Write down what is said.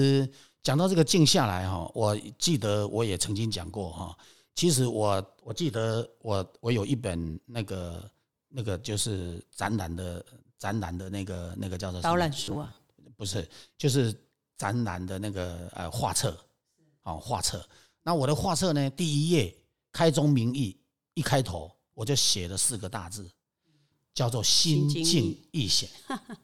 实讲到这个静下来哈，我记得我也曾经讲过哈。其实我我记得我我有一本那个那个就是展览的展览的那个那个叫做导览书啊，不是，就是展览的那个呃画册啊画册。那我的画册呢，第一页开宗明义一开头，我就写了四个大字，叫做心静意显。